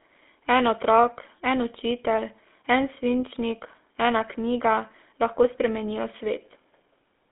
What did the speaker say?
En otrok, en učitelj, en svinčnik, ena knjiga lahko spremenijo svet.